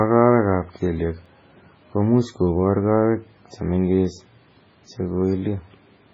kawek ap kelyek komuuch kobor kawek che mengechen che koilyo.